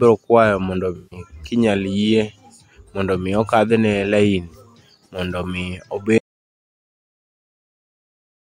kwayo mondo kinyal yie mondo mi okadhne lain, mondo mi obed abro